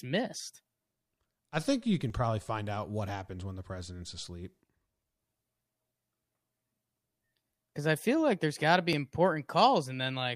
missed. I think you can probably find out what happens when the president's asleep. Because I feel like there's got to be important calls, and then like